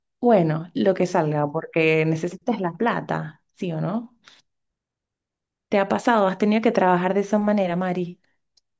bueno, lo que salga, porque necesitas la plata, ¿sí o no? ¿Te ha pasado? ¿Has tenido que trabajar de esa manera, Mari?